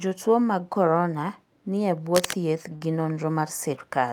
Jotuo mag Corona ni e bwo thieth gi nonro mar sirkal.